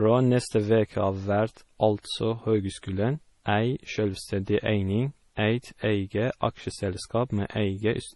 Frå neste veke av vert altså høgskulen ei sjølvstendig eining, eit eige aksjeselskap med eige